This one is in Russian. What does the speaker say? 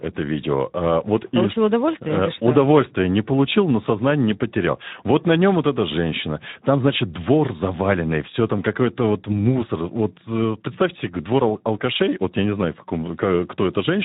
это видео. А, вот получил а из... удовольствие э, или что? Удовольствие не получил, но сознание не потерял. Вот на нем вот эта женщина. Там, значит, двор заваленный, все там какой-то вот мусор. Вот э, представьте себе двор ал- алкашей. Вот я не знаю, в каком, кто эта женщина,